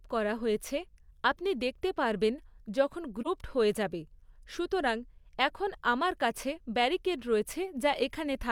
করা হয়েছে, আপনি দেখতে পারবেন যখন গ্রুপড হয়ে যাবে, সুতরাং এখন আমার কাছে ব্যারিকেড রয়েছে যা এখানে